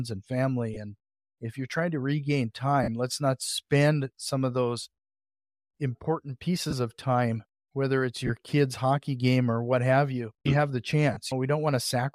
and family and if you're trying to regain time let's not spend some of those important pieces of time whether it's your kids hockey game or what have you you mm. have the chance we don't want to